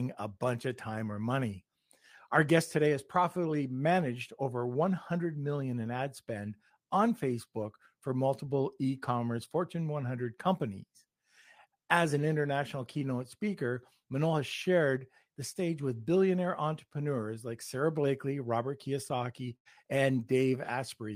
a bunch of time or money. Our guest today has profitably managed over 100 million in ad spend on Facebook for multiple e-commerce Fortune 100 companies. As an international keynote speaker, Manol has shared the stage with billionaire entrepreneurs like Sara Blakely, Robert Kiyosaki, and Dave Asprey,